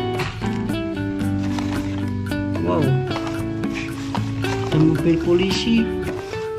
wow ada mobil polisi